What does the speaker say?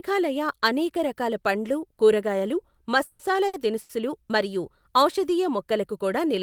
మేఘాలయ అనేక రకాల పండ్లు, కూరగాయలు, మసాలా దినుసులు, మరియు ఔషధీయ మొక్కలకు కూడా